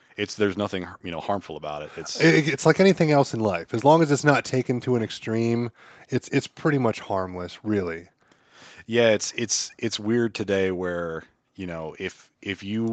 it's there's nothing you know harmful about it. It's it's like anything else in life. As long as it's not taken to an extreme, it's it's pretty much harmless, really. Yeah, it's it's it's weird today where you know if if you